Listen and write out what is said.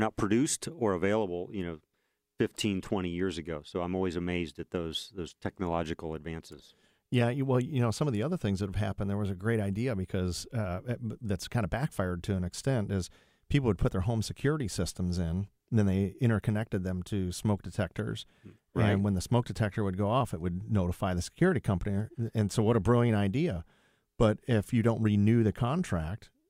not produced or available. You know, 15, 20 years ago. So I'm always amazed at those those technological advances. Yeah, well, you know, some of the other things that have happened. There was a great idea because uh, that's kind of backfired to an extent. Is people would put their home security systems in and then they interconnected them to smoke detectors. Hmm. Right. And when the smoke detector would go off, it would notify the security company. And so, what a brilliant idea. But if you don't renew the contract